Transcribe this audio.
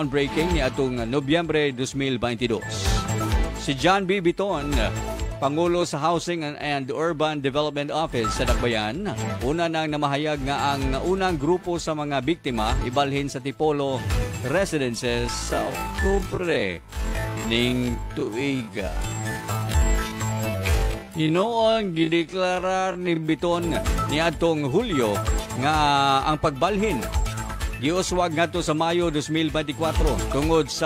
groundbreaking ni atong Nobyembre 2022. Si John B. Biton, Pangulo sa Housing and Urban Development Office sa Dagbayan, una nang namahayag nga ang unang grupo sa mga biktima ibalhin sa Tipolo Residences sa Oktubre ning tuiga. Hinoon gideklarar ni Biton atong Hulyo nga ang pagbalhin giuswag ngadto sa Mayo 2024 tungod sa